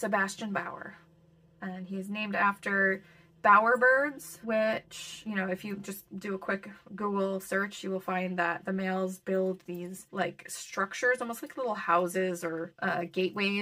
Sebastian Bauer. And he is named after bowerbirds, which, you know, if you just do a quick Google search, you will find that the males build these like structures, almost like little houses or uh, gateways